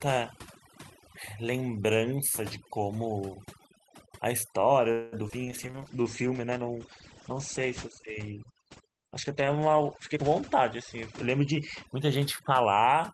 tanta lembrança de como a história do fim, assim, não- do filme, né? Não, não sei se eu sei. Acho que até uma, fiquei com vontade, assim. Eu lembro de muita gente falar.